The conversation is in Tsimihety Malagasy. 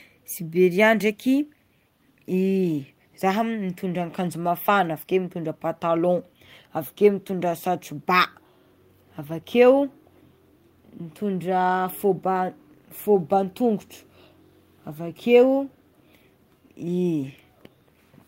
Siberia ndraiky i zah mitondra akanjo mafana avakeo mitondra patalon avakeo mitonda satrobà avakeo mitondra fôba fôban'ny tongotro avakeo i